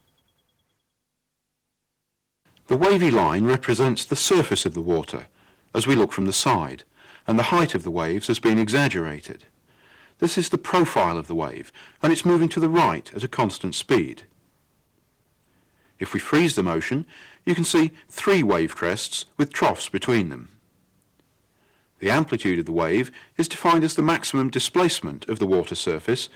The wavy line represents the surface of the water as we look from the side, and the height of the waves has been exaggerated. This is the profile of the wave, and it's moving to the right at a constant speed. If we freeze the motion, you can see three wave crests with troughs between them. The amplitude of the wave is defined as the maximum displacement of the water surface